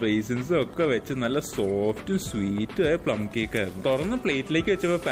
റേസിൻസും ഒക്കെ വെച്ച് നല്ല സോഫ്റ്റും സ്വീറ്റും ആയ പ്ലം കേക്ക് ആയിരുന്നു തുറന്ന് പ്ലേറ്റിലേക്ക് വെച്ചപ്പോൾ